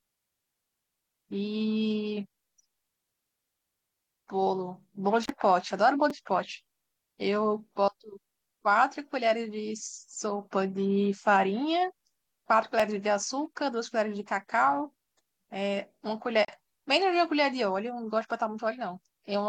E bolo, bolo de pote, adoro bolo de pote. Eu boto quatro colheres de sopa de farinha, quatro colheres de açúcar, duas colheres de cacau, é, uma colher, menos de uma colher de óleo, eu não gosto de botar muito óleo não. E